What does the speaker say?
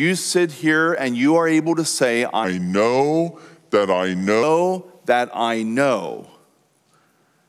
you sit here and you are able to say, I know that I know that I know